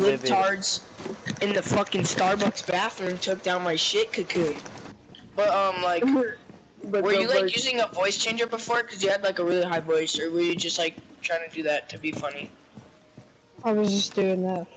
libtards in the fucking Starbucks bathroom took down my shit cocoon. But um, like, but were you like, using a voice changer before? Cause you had like a really high voice, or were you just like trying to do that to be funny? I was just doing that